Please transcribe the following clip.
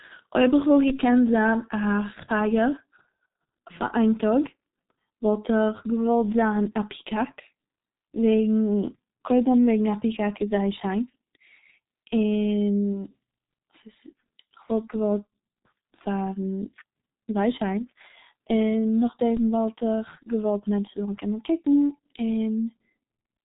אויב איך וואלט געקענט זיין א חיה פאר איין טאג, וואלט איך געוואלט זיין א פיקאק, וועגן- קודם וועגן א פיקאק איז זייער שיין און, ס'איז- איך וואלט געוואלט זיין זייער שיין, און נאכדעם וואלט איך געוואלט מענטשן זאלן קומען קוקן, און